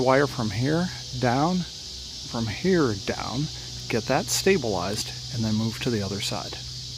wire from here down, from here down, get that stabilized, and then move to the other side.